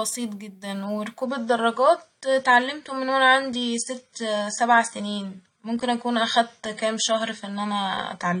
بسيط جدا ، وركوب الدراجات اتعلمت من وأنا عندي ست سبع سنين ، ممكن أكون أخدت كام شهر ف إن أنا